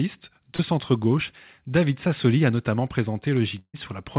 de centre-gauche, David Sassoli a notamment présenté le JT sur la première